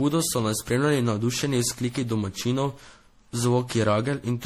so nas spremljali navdušeni vzkliki domačinov, zvoki ragelj in